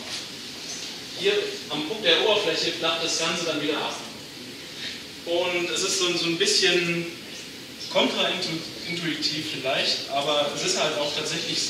hier am Punkt der Oberfläche flacht das Ganze dann wieder ab. Und es ist so, ein bisschen kontraintuitiv vielleicht, aber es ist halt auch tatsächlich